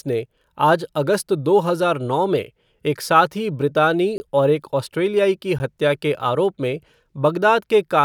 ने आज अगस्त दो हजार नौ में एक साथी ब्रितानी और एक ऑस्ट्रेलियाई की हत्या के आरोप में बगदाद के